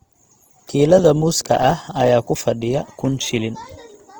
Kiilada muuska ah ayaa ku fadhiya kun shilin.